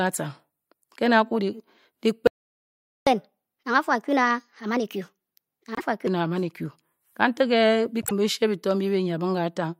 kah ker enage aku lepkan ofu akuna amani ku kan ten bakem beshie ebetor ebe bage ye at abong le